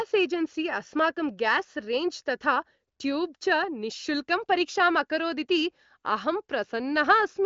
Agency अस्माकं gas range तथा tube च निश्शुल्कं परीक्षाम् अकरोदिति अहं प्रसन्नः अस्मि।